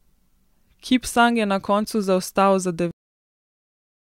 Kipsang je na koncu zaostal za devet